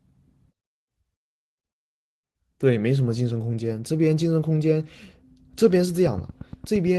对，没什么晋升空间。这边晋升空间，这边是这样的，这边